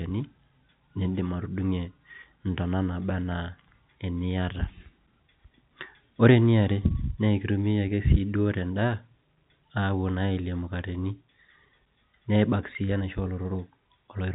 niidim atudung'ie intona naaba anaa iniata ore eniare naa ekitumiai sii duo ake te ndaa aapuo naa aelie imukateni nebak sii enaisho oo lotorok